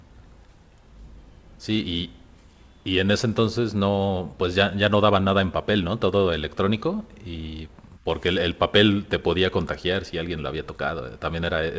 Sí, Y en ese entonces no, pues ya, ya no daban nada en papel, ¿no? Todo electrónico y porque el, el papel te podía contagiar si alguien lo había tocado. También era